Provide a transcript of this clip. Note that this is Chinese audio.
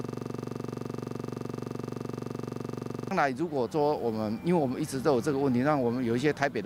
来如果说我们，因为我们一直都有这个问题，让我们有一些台北的